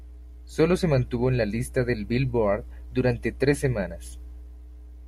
Sólo se mantuvo en la lista del Billboard durante tres semanas.